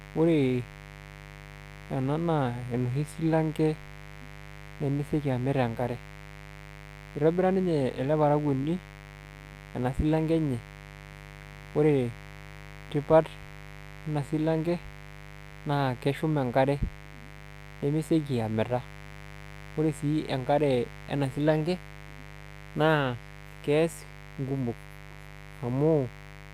Ore ena naa enoshi silanke nemesioki amit enkare. Itobira ninye ele parakuoni ena silanke enye . Ore tipat ena silanke naa keshum enkare , nemesioki amita . Ore sii enkare ena silanke naa keas inkumok , amu